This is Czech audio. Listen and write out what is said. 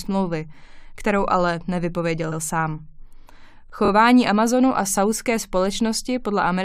smlouvy, kterou ale nevypověděl sám. Chování Amazonu a saudské společnosti podle